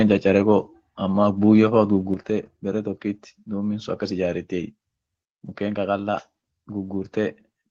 chachareko, ama ak buyo fa wot gugurte bare tokit duum min sun akas ijaretiey, muken qaqalla gugurte lilla